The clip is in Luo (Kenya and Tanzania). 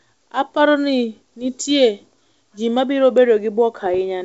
Aparo ni nitie ji ma biro bedo gi bwok ahinya